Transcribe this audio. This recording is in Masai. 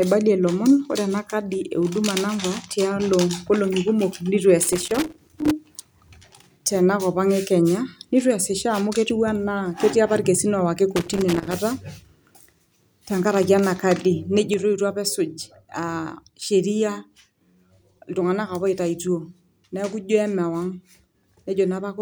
enaibalie ilomon, ore ena kadi e huduma namba tialaonkolongi kumok nitu easisho tena kop e kenya . Nitu asisho tina kata amu ketiu anaa ketii apa irkesin owaiki kotini tenkaraki ena kadi , nejoitoi itu apa esuj sheria iltunganak apa oitaituo . Neaku ijo emewang, nejo naapa